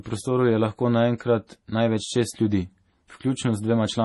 prostoru je lahko naenkrat največ šest ljudi, vključno z dvema